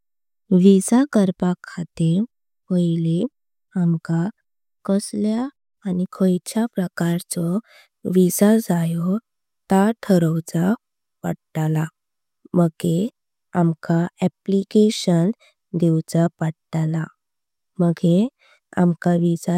विसा करपा खातिर पयली आमका कसल्या प्रकारचो। विसा जाव ता ठरवच पडलां मगर आमका अप्लिकेशन। दिऊच पडलां मगर आमका विसा